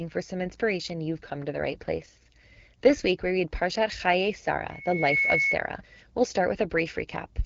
for some inspiration, you've come to the right place. This week we read Parshat Chayei Sarah, the life of Sarah. We'll start with a brief recap.